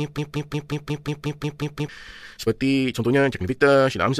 penyanyi-penyanyi Seperti contohnya Jacqueline Victor, Sheila Hamzah,